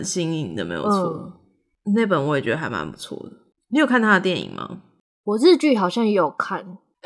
新颖的，没有错。那本我也觉得还蛮不错的。你有看他的电影吗？我日剧好像也有看，